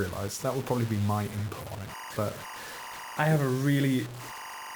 realize. That would probably be my input on it. But I have a really